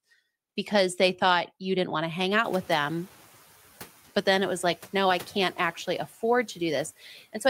because they thought you didn't want to hang out with them but then it was like no i can't actually afford to do this and so